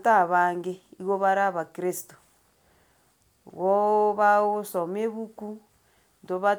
abange igo bare abakristo, igooo bagosoma ebuku, ntobwate